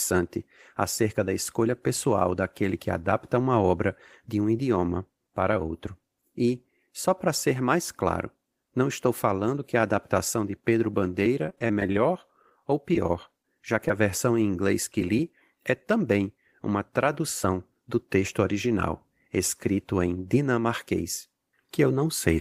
acerca da escolha pessoal daquele que adapta uma obra de um idioma para outro. E, só para ser mais claro, não estou falando que a adaptação de Pedro Bandeira é melhor ou pior, já que a versão em inglês que li é também uma tradução do texto original, escrito em dinamarquês, que eu não sei